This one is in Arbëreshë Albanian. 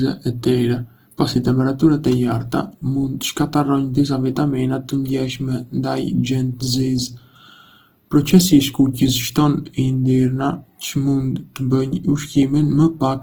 e tyre, pasi temperaturat e larta mund të shkatërrojnë disa vitamina të ndjeshme ndaj nxehtësisë. Procesi i skuqjes shton yndyrna që mund të bëjnë ushqimin më pak